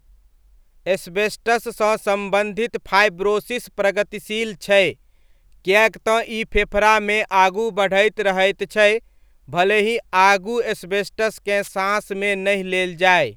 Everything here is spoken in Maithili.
एस्बेस्टससँ सम्बन्धित फाइब्रोसिस प्रगतिशील छै, किएक ई फेफड़ामे आगू बढ़ैत रहैत छै भले ही आगू एस्बेस्टसकेँ साँसमे नहि लेल जाय।